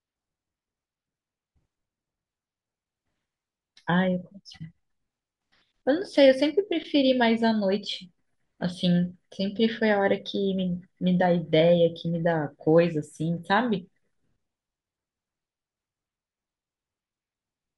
Ai, eu eu não sei, eu sempre preferi mais à noite. Assim, sempre foi a hora que me, me dá ideia, que me dá coisa, assim, sabe?